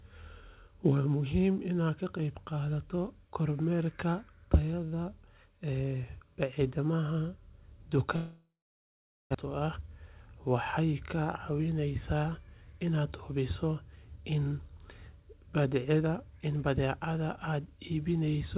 Waa muhiim inaad ka qeybqaadato kormeerka tayada badeecadaha dukaamada sababtoo ah waxay kaa caawineysaa inaad hubiso in badeecada aad iibsaneyso